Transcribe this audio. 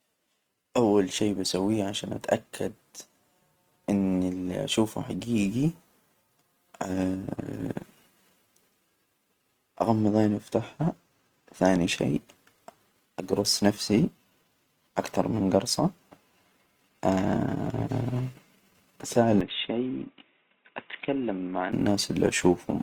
أول شي بسويه عشان أتأكد.، إن إللي أشوفه حجيجي. غمض عيني، وأفتحها. ثاني شي أجرص نفسي أكثر من جرصة، ثالث شي أتكلم مع الناس اللي أشوفهم،